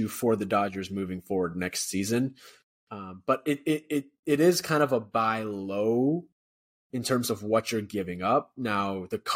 for the Dodgers moving forward next season. Um, but it, it it it is kind of a buy low in terms of what you're giving up. Now the